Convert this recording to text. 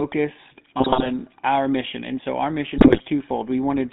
focused on our mission and so our mission was twofold we wanted to